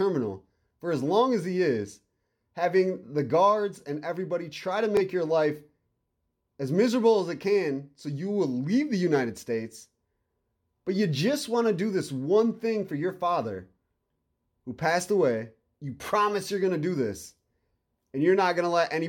terminal for as long as he is, having the guards and everybody try to make your life as miserable as it can so you will leave the United States, but you just want to do this one thing for your father who passed away. You promise you're going to do this, and you're not going to let